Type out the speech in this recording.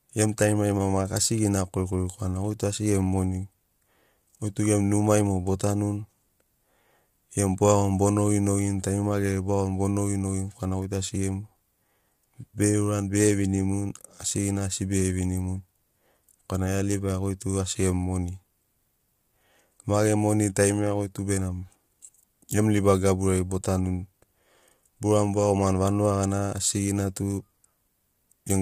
Gemu tarima rima maki asigina korikori korana goi tu asi gemu moni goi tug emu numai mogo bo tanuni gemu bo iagoni bo nogi nogini tarima geri ai bo iagoni bo nogi nogini korana goi tu asi gemu. Bege urani bege vinimuni asigina asi bege vinimuni korana gia tu libari goi tu asi gemu moni ma gemu moni taimiri ai goi tu benamo gemu liba gaburi ai bo tanuni bo urani bo iagomani vanuga gana asigina tu gemu